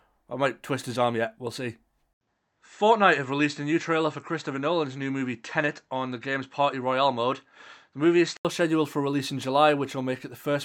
I might twist his arm yet. We'll see. Fortnite have released a new trailer for Christopher Nolan's new movie Tenet on the game's Party Royale mode. The movie is still scheduled for release in July, which will make it the first